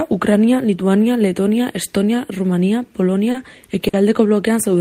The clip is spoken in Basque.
Ukraina, Lituania, Letonia, Estonia, Errumania, Polonia ekialdeko blokean